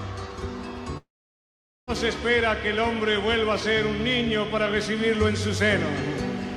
Dios espera que el hombre vuelva a ser un niño para recibirlo en su seno.